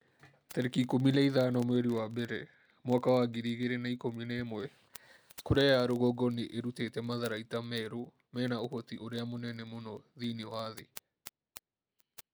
tarĩki ikũmi na ithano mweri wa mbere mwaka wa ngiri igĩrĩ na ikũmi na ĩmwe Korea ya rũgongo nĩ ĩrutĩte matharaita merũ mena ũhoti ũrĩa mũnene mũno thĩinĩ wa thĩ.'